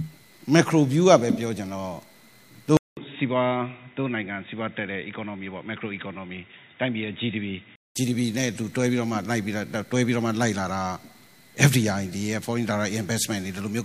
macro view ကပဲပြောကြတော့သူစီးပွားသူနိုင်ငံစီးပွားတက်တဲ့ economy ပေါ့ macro economy တိုင်းပြည်ရဲ့ GDP GDP နဲ့သူတွဲပြီးတော့မှလိုက်ပြီးတော့တွဲပြီးတော့မှလိုက်လာတာ FDI ဒီရဲ့ foreign direct investment တွေဒီလိုမျို